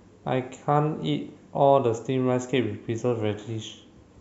I can't eat all of Steamed Rice Cake with Preserved Radish